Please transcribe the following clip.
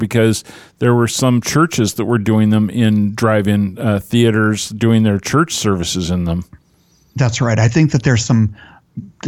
because there were some churches that were doing them in drive-in uh, theaters, doing their church services in them. That's right. I think that there's some